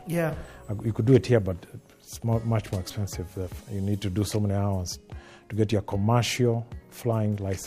Yeah. I, uh, you could do it here, but it's more, much more expensive. You need to do so many hours to get your commercial flying